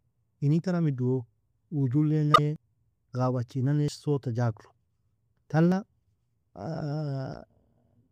inin karamido uu jule nane ghabanchi nane sotta jaglu, tala